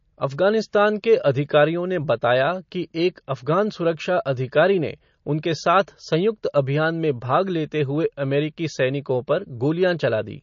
अफगानिस्तान के अधिकारियों ने बताया कि एक अफगान सुरक्षा अधिकारी ने उनके साथ संयुक्त अभियान में भाग लेते हुए अमेरिकी सैनिकों पर गोलियाँ चला दी।